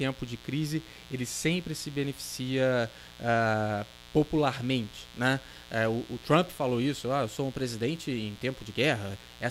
tempo de crise, ele sempre se beneficia uh, popularmente, né? É, o, o, Trump falou isso, ah, eu sou um presidente em tempo de guerra,